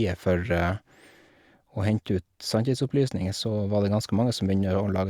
for å hente ut sanntidsopplysninger, så var det ganske mange som begynner å lage